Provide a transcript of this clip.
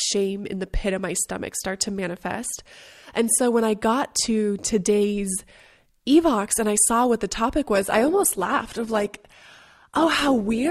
shame in the pit of my stomach start to manifest. And so when I got to today's Evox and I saw what the topic was, I almost laughed of like, oh, how weird.